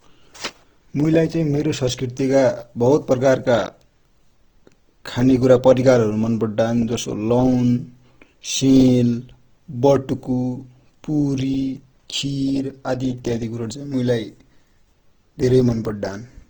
मुइलाइ चाइ मेरो सस्कृतिका बहुत प्रकार का खानेकुरा, परिकार हरु मन पड्डान । जसो लौन, सेल, बट्कु, पुरि, खिर, आदि इत्यादि कुरा चाइ मुइलाइ धेरै मन पड्डान ।